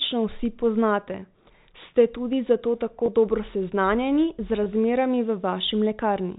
vsi poznate, ste tudi zato tako dobro seznanjeni z razmerami v vaši mlekarni?